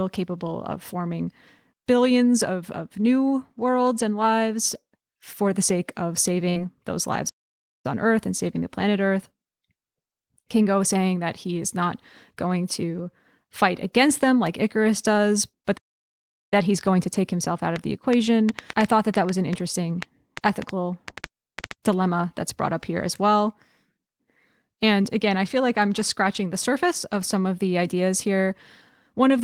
capable of forming billions of, of new worlds and lives for the sake of saving those lives on Earth and saving the planet Earth. Kingo saying that he is not going to fight against them like Ikaris does, but that he's going to take himself out of the equation. I thought that that was an interesting ethical dilemma that's brought up here as well. And again, I feel like I'm just scratching the surface of some of the ideas here. One of